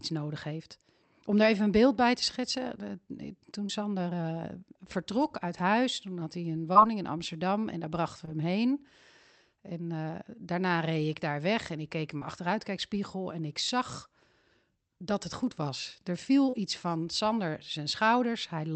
nodig heeft om daar even een beeld bij te schetsen. toen Sander eh, vertrok uit huis, toen had hij een woning in Amsterdam en daar brachten we hem heen. En eh, daarna reed ik daar weg en ik keek in mijn achteruitkijkspiegel en ik zag dat het goed was. Er viel iets van Sander zijn schouders. Hij